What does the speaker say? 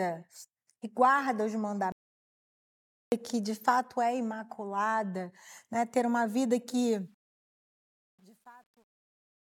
que guarda os mandamentos, que de fato é imaculada, né, ter uma vida que de fato